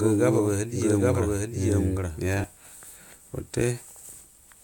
guy o nga gabougoyɛ haliya mu gara gra watɛ